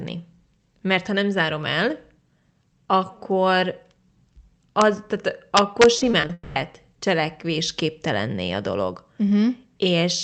Mert ha nem zárom el, akkor, az, tehát akkor simán tehet cselekvésképtelenné a dolog. Uh-huh. És